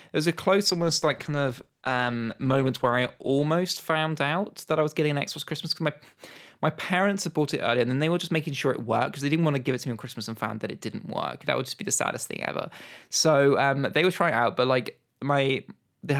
There was a close, almost like kind of um, moment where I almost found out that I was getting an Xbox Christmas because my my parents had bought it earlier, and then they were just making sure it worked because they didn't want to give it to me on Christmas and found that it didn't work. That would just be the saddest thing ever. So um, they were trying out, but like my the